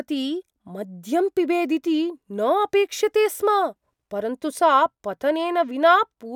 युवती मद्यं पिबेदिति न अपेक्ष्यते स्म, परन्तु सा पतनेन विना